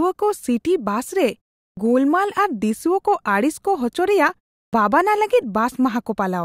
ᱠᱚ city bus ᱨᱮ ᱜᱳᱞᱢᱟᱞ ᱟᱨ ᱫᱤᱥᱩᱣᱟᱹ ᱠᱚ ᱟᱹᱲᱤᱥ ᱠᱚ ᱦᱚᱪᱚ ᱨᱮᱭᱟᱜ ᱵᱟᱵᱟᱱᱟ ᱞᱟᱹᱜᱤᱫ ᱵᱟᱥ ᱢᱟᱦᱟ ᱠᱚ ᱯᱟᱞᱟᱣᱟ